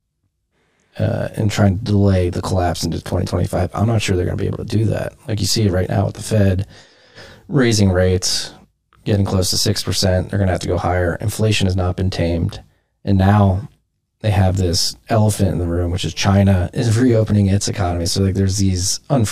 uh, and trying to delay the collapse into 2025. I'm not sure they're going to be able to do that. Like you see it right now with the Fed raising rates, getting close to 6%. They're going to have to go higher. Inflation has not been tamed. And now they have this elephant in the room, which is China is reopening its economy. So, like, there's these